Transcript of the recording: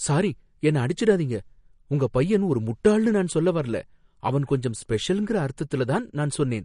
Sorry! என்ன அடிச்சுடாதீங்க. உங்க பையன் ஒரு முட்டாள்னு நான் சொல்ல வரல, அவன் கொஞ்சம் ஸ்பெஷல்ங்கிற அர்த்தத்துல தான் நான் சொன்னேன்.